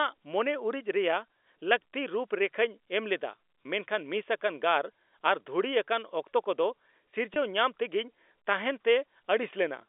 ᱢᱚᱱᱮ ᱩᱨᱤᱡ ᱨᱮᱭᱟᱜ ᱞᱟᱹᱠᱛᱤ ᱨᱩᱯ ᱨᱮᱠᱷᱟᱧ ᱮᱢ ᱞᱮᱫᱟ ᱢᱮᱱᱠᱷᱟᱱ ᱢᱤᱥ ᱟᱠᱟᱱ ᱜᱟᱨ ᱟᱨ ᱫᱷᱩᱲᱤ ᱟᱠᱟᱱ ᱚᱠᱛᱚ ᱠᱚᱫᱚ ᱥᱤᱨᱡᱟᱹᱣ ᱧᱟᱢ ᱛᱮᱜᱮᱧ ᱛᱟᱦᱮᱱ ᱛᱮ ᱟᱹᱲᱤᱥ ᱞᱮᱱᱟ ᱾